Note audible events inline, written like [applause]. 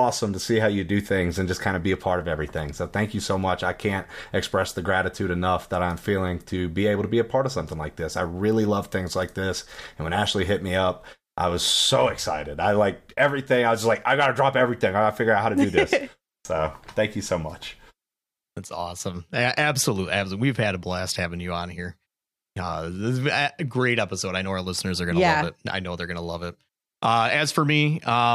awesome to see how you do things and just kind of be a part of everything. So thank you so much. I can't express the gratitude enough that I'm feeling to be able to be a part of something like this. I really love things like this. And when Ashley hit me up, I was so excited. I like everything. I was like, I gotta drop everything. I gotta figure out how to do this. [laughs] so thank you so much. That's awesome. Absolute, absolute. We've had a blast having you on here. Uh, this is a great episode. I know our listeners are going to yeah. love it. I know they're going to love it. Uh, as for me, um,